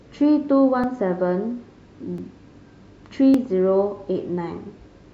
three two one seven three zero eight nine